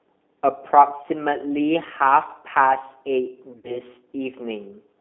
approximately half past eight this evening